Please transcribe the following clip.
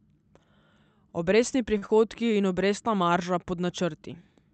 Obrestni prihodki in obrestna marža pod načrti.